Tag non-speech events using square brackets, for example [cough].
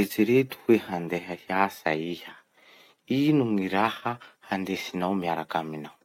Eritsereto hoe handeha hiasa iha? [noise] Ino gny raha handesinao miaraky aminao?